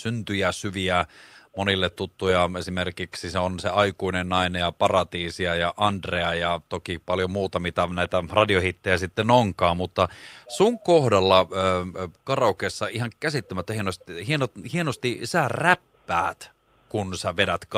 syntyjä syviä monille tuttuja. Esimerkiksi se on se aikuinen nainen ja paratiisia ja Andrea ja toki paljon muuta, mitä näitä radiohittejä sitten onkaan. Mutta sun kohdalla äh, karaokeessa ihan käsittämättä hienosti, hienosti, hienosti sä räppäät kun sä vedät